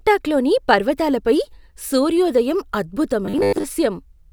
గాంగ్టక్లోని పర్వతాలపై సూర్యోదయం అద్భుతమైన దృశ్యం .